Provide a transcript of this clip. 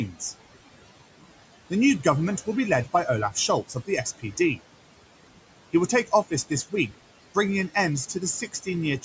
Greens. The new government will be led by Olaf Scholz of the SPD. He will take office this week, bringing an end to the 16 year